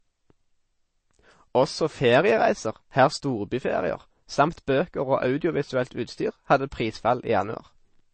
Også feriereiser, her storbyferier, samt bøker og audiovisuelt utstyr hadde prisfall i januar.